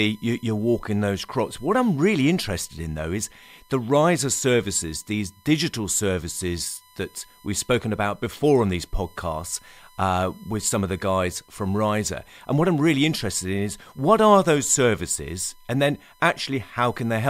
you, you're walking those crops. What I'm really interested in though is the rise of services, these digital services that we've spoken about before on these podcasts, uh, with some of the guys from Rhiza. And what I'm really interested in is what are those services, and then actually how can they